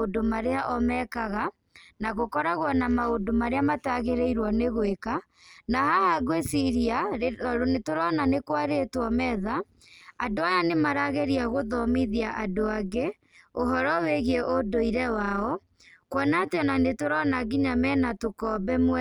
maũndũ marĩa o mekaga, nagũkoragwo na mũndũ marĩa matagĩrĩirwo nĩ guĩka, na haha ngwĩciria, nĩ tũrona nĩ kwarĩtwo metha, andũ aya nĩ marageria gũthomithia andũ angĩ, ũhoro wĩgiĩ ũndũire wao , kuona atĩ nĩtũrona nginya mena tũkombe